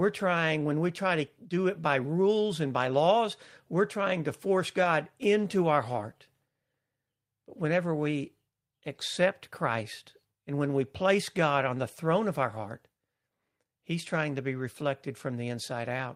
We're trying, when we try to do it by rules and by laws, we're trying to force God into our heart. But whenever we accept Christ and when we place God on the throne of our heart, He's trying to be reflected from the inside out.